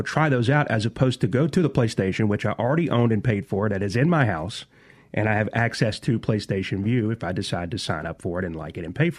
try those out as opposed to go to the PlayStation, which I already owned and paid for. That is in my house, and I have access to PlayStation Vue if I decide to sign up for it and like it and pay